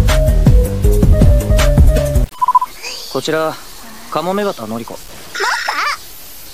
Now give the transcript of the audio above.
こちら、カモメガタのりこ。